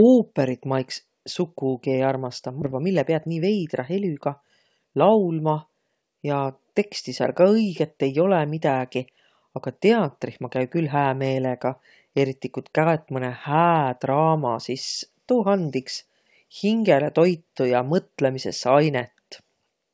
oopõrit ma iks sukugi ei armastaq. arvo, mille piät nii veidrä helüga laulma, ja teksti sääl ka õigõt ei olõq midägi. Aa tiatrih ma käü külh hää meelegaq. Eriti, ku t- kaet mõnõ hää draama, sis tuu and iks hingele toitu ja mõtlõmisõs ainõt.